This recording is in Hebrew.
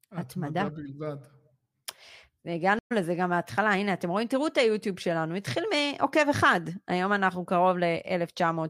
אה, התמדה. והגענו לזה גם מההתחלה, הנה אתם רואים, תראו את היוטיוב שלנו, התחיל מעוקב אחד, היום אנחנו קרוב ל-1930